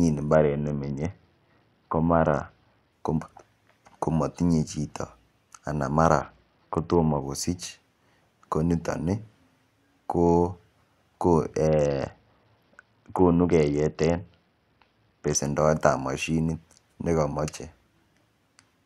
mbaret nemenye ko mara matinye chito ana mara kotomo kosich koniton ko konu keyeten besendoet ap mashinit nekamache